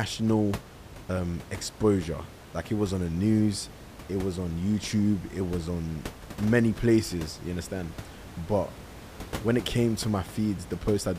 national um, exposure like it was on the news, it was on YouTube, it was on many places, you understand? But when it came to my feed, the post i